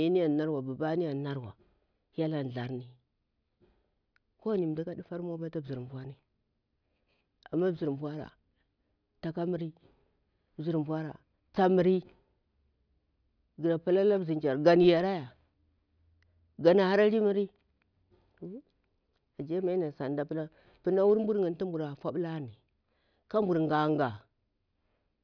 narwa buba ni an narwa kowani mda ka hyel tharni amma mzir vura tsaka miri mzir yura tsa miri ga pilala zim kyar gan yara ya gana hara li mri maina mai sanda pula punaum burni tu mbura fauɓalarini kambur gahgah.